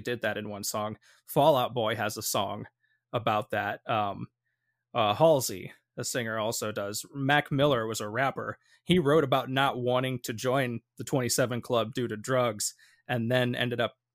did that in one song. Fallout Boy has a song about that. Um, uh, Halsey, the singer, also does. Mac Miller was a rapper. He wrote about not wanting to join the 27 Club due to drugs, and then ended up